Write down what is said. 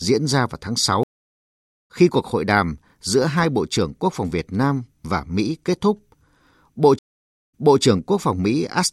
diễn ra vào tháng 6 khi cuộc hội đàm giữa hai Bộ trưởng Quốc phòng Việt Nam và Mỹ kết thúc. Bộ trưởng Quốc phòng Mỹ Aston